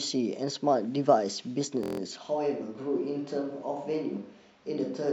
C and smart device business however grew in term of revenue in the third